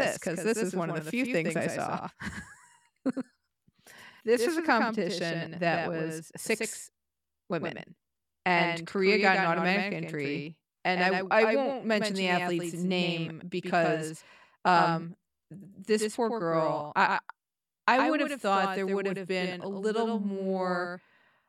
this? Because this is one of the few things I saw. this was a competition that was six women and Korea got an automatic entry. And I I won't mention the athlete's name because um, this poor girl. I I would have thought there would have been a little more